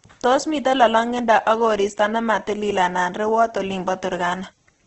Tos miten lolongindo ak koristo nematilil anan rewot olin bo Turkana Rani